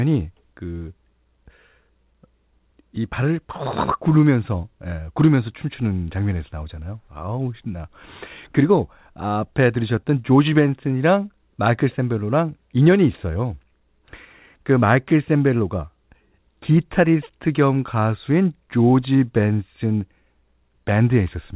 장면이 그, 이 발을 푹 구르면서, 예, 구르면서 춤추는 장면에서 나오잖아요. 아우, 신나. 그리고 앞에 들으셨던 조지 벤슨이랑 마이클 샌벨로랑 인연이 있어요. 그 마이클 샌벨로가 기타리스트 겸 가수인 조지 벤슨 밴드에 있었습니다.